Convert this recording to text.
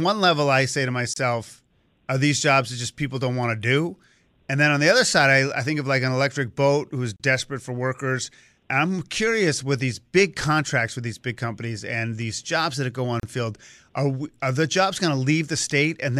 one level, I say to myself, are these jobs that just people don't want to do? And then on the other side, I, I think of like an electric boat who's desperate for workers. And I'm curious with these big contracts with these big companies and these jobs that go unfilled, are we, are the jobs going to leave the state? And